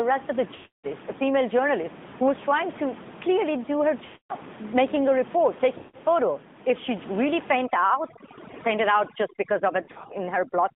arrested a female journalist, who was trying to clearly do her job, mm-hmm. making a report, taking photo. If she really fainted out, fainted out just because of a drop in her blood